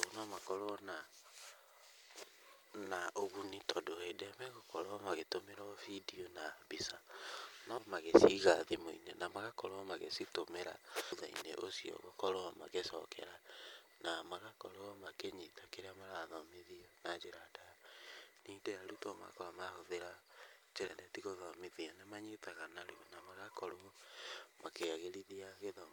no makorwo na ũguni tondũ hĩndĩ ĩrĩa megũkorwo magĩtũmĩrwo vidiũ na mbica, no magĩciga thimũ-inĩ na magakorwo magĩcitũmĩra thutha-inĩ ũcio gũkorwo magĩcokera na magakorwo makĩnyita kĩrĩa marathomithio na njĩra ndaya. Ningĩ hĩndĩ ĩrĩa arutwo makorwo mahũthĩra njĩra intaneti gũthomithia nĩmanyitaga narua na magakorwo makĩagĩrithia gĩthomo